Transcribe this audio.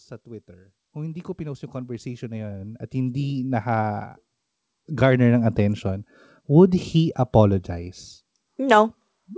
sa Twitter, kung hindi ko pinost yung conversation na yun at hindi naka garner ng attention, would he apologize? No.